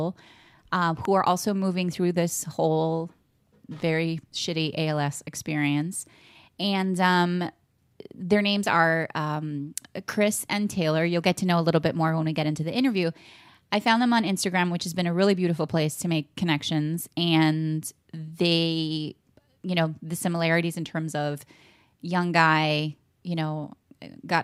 uh, who are also moving through this whole very shitty ALS experience. And um, their names are um, Chris and Taylor. You'll get to know a little bit more when we get into the interview. I found them on Instagram, which has been a really beautiful place to make connections. And they, you know, the similarities in terms of young guy, you know, got